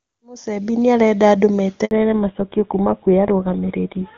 Musembi niarenda andũ meterere macokio kuma kwi arũgamĩrĩri,